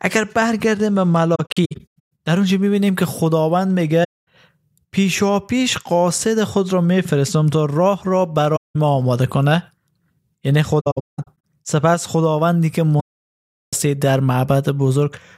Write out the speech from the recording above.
اگر برگردیم به ملاکی در اونجا میبینیم که خداوند میگه پیشا پیش قاصد خود را میفرستم تا راه را برای ما آماده کنه یعنی خداوند سپس خداوندی که هستید در معبد بزرگ